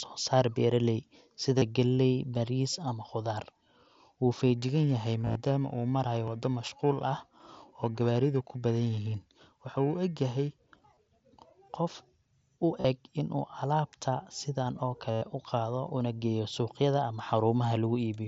soo saar beeraley, sida galley, bariis, ama khudaar. Wuu feejigan yahay, madaama uu marayo waddo mashquul ah oo gawaaridu ku badan yihiin. Waxu uu u egyahay qof caadaystay in uu alaabta sidaan oo kale u qaado una geeyo suuqyada ama xarumaha lagu iibiyo.